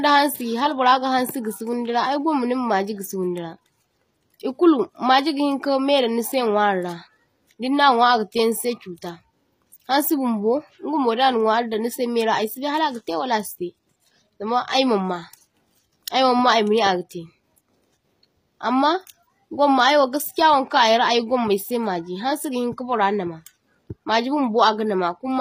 da hansi hal bara ga hansi gisi windira ai gumma nima maje gisi windira ikulu maje gi hinka me daŋ nise nwari ra dinna nwa aga te nise chuta, hansi bumbo inga mo da na nwari dan nise mera aisi bai hala aga te wali asite, zama ai maŋ ma, ai maŋ ma imane aga te, amma gumma aiwo daskiya wankaŋ ai ra’ayi gomma aise mage, hansi ga hinka bara nama, mage bumbo aga nama kuma